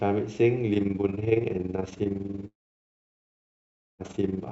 Jamit Singh Lim Boon Heng and Nissim Nassim Adis